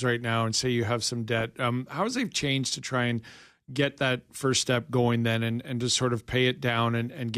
right now? And say you have some debt. Um, how has they changed to try and get that first step going then, and and just sort of pay it down and and